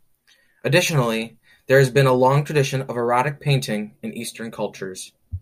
Additionally, there has been a long tradition of erotic painting in Eastern cultures.